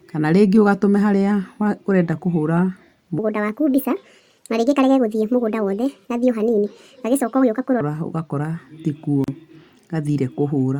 Kana rĩngĩ ũgatũme harĩa ũrenda kũhũra mũgũnda waku mbica, na rĩngĩ karege gũthiĩ mũgũnda wothe gathiĩ o hanini, gagĩcoka ũgĩũka kũrora ũgakora ti kuo gathire kũhũra